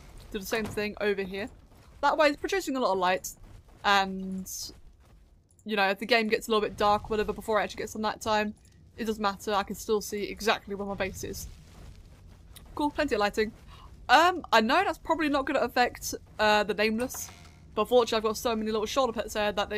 Do the same thing over here. That way it's producing a lot of light and you know, if the game gets a little bit dark, whatever, before it actually gets to night time, it doesn't matter, I can still see exactly where my base is. Cool, plenty of lighting. Um, I know that's probably not going to affect uh, the Nameless, but fortunately I've got so many little shoulder pets there that